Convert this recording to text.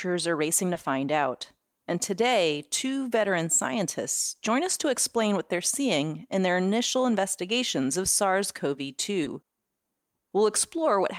are racing to find out. And today, two veteran scientists join us to explain what they're seeing in their initial investigations of SARS CoV 2. We'll explore what